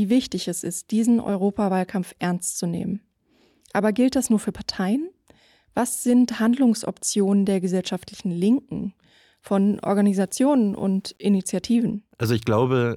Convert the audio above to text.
wie wichtig es ist, diesen Europawahlkampf ernst zu nehmen. Aber gilt das nur für Parteien? Was sind Handlungsoptionen der gesellschaftlichen Linken, von Organisationen und Initiativen? Also ich glaube,